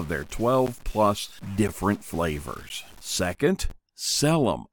their 12 plus different flavors. Second, sell them